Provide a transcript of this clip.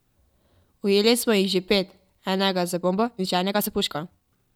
Ujeli smo jih že pet, enega z bombo in še enega s puško.